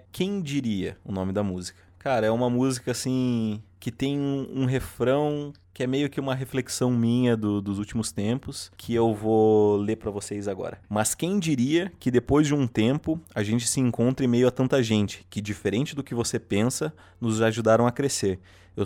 Quem Diria, o nome da música. Cara, é uma música assim que tem um, um refrão que é meio que uma reflexão minha do, dos últimos tempos, que eu vou ler para vocês agora. Mas quem diria que depois de um tempo a gente se encontra em meio a tanta gente que, diferente do que você pensa, nos ajudaram a crescer. Eu